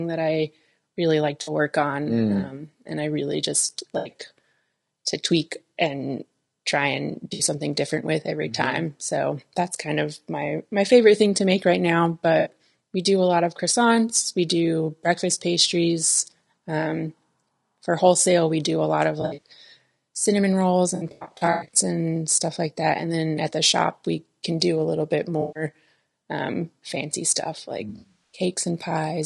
that I really like work on, mm. um, and I really just like to tweak and try and do something different with every mm-hmm. time. So that's kind of my my favorite thing to make right now. But we do a lot of croissants. We do breakfast pastries. Um, for wholesale, we do a lot of like cinnamon rolls and pop tarts and stuff like that. And then at the shop, we can do a little bit more um, fancy stuff like mm-hmm. cakes and pies